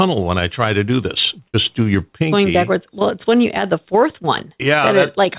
tunnel when I try to do this. Just do your pinky. Going backwards. Well, it's when you add the fourth one. Yeah. That, that it like